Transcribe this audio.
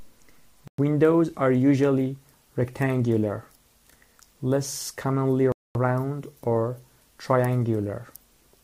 Windows are usually rectangular, less commonly round or triangular.